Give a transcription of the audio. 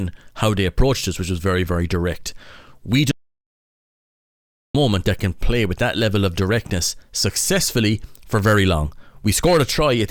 how they approached us, which was very, very direct. We don't moment that can play with that level of directness successfully for very long. We scored a try at